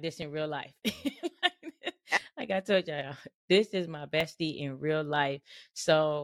this in real life. like I told y'all, this is my bestie in real life. So